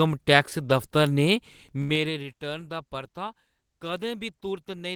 tax दफ्तर ने मेरे रिटर्न दा परता कदें बी तुर्त नेईं